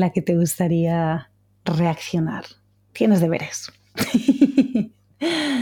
la que te gustaría reaccionar. Tienes deberes.